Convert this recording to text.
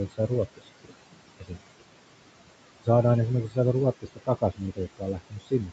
jossain Ruotsissa tiet, esimerkkinä. Saadaan esimerkiksi sieltä Ruotsista takaisin niitä, jotka on lähtenyt sinne töihin,